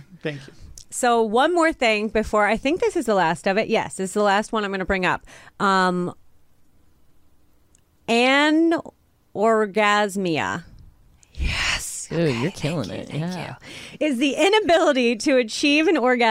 Thank you. So one more thing before I think this is the last of it. Yes, this is the last one I'm going to bring up. Um, an orgasmia. Yeah okay, you're killing you, it. yeah. You. Is the inability to achieve an orgasm